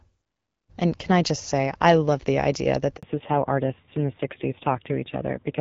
And can I just say, I love the idea that this is how artists in the 60s talked to each other,